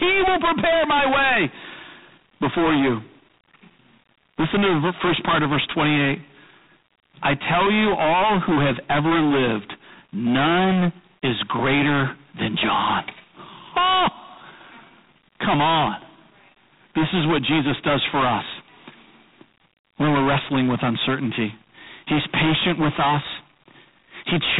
he will prepare my way before you. Listen to the first part of verse 28. I tell you, all who have ever lived, none is greater than John. Oh, come on. This is what Jesus does for us when we're wrestling with uncertainty. He's patient with us, He